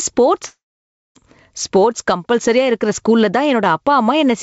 sports sports கம்பல்சரியா இருக்குற ஸ்கூல்ல தான் என்னோட அப்பா அம்மா என்ன